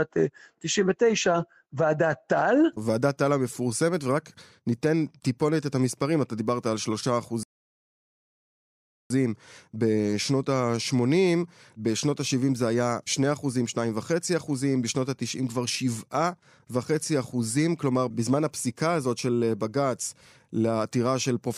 99, אה, ועדת טל. ועדת טל המפורסמת, ורק ניתן טיפונת את המספרים, אתה דיברת על שלושה אחוזים בשנות ה-80, בשנות ה-70 זה היה שני אחוזים, שניים וחצי אחוזים, בשנות ה-90 כבר שבעה וחצי אחוזים, כלומר בזמן הפסיקה הזאת של אה, בג"ץ לעתירה של